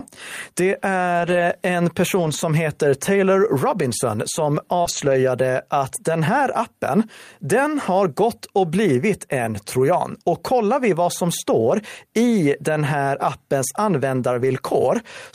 det är eh, en person som heter Taylor Robinson som avslöjade att den här appen, den har gått och blivit en trojan. Och kollar vi vad som står i den här appens användarvillkor